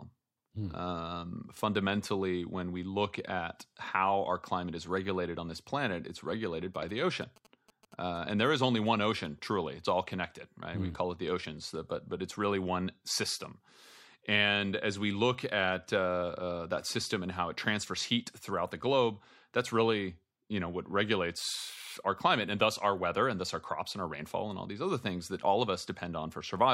Hmm. Um, fundamentally, when we look at how our climate is regulated on this planet, it's regulated by the ocean. Uh, and there is only one ocean, truly. It's all connected, right? Hmm. We call it the oceans, but, but it's really one system. And as we look at uh, uh, that system and how it transfers heat throughout the globe, that's really you know what regulates our climate and thus our weather and thus our crops and our rainfall and all these other things that all of us depend on for survival.